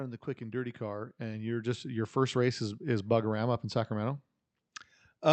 running the quick and dirty car, and you're just your first race is is Bugaram up in Sacramento.